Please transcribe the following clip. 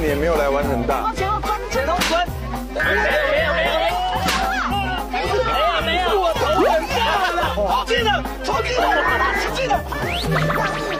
年没有来玩很大。前后关，前后关。没有没有没有没有，没有没有，我头投进了。冲进啦！进啦！冲进啦！